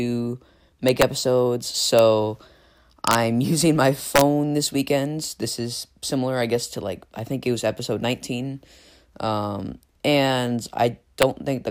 to make episodes. So I'm using my phone this weekend. This is similar, I guess, to like, I think it was episode 19. Um, and I don't think the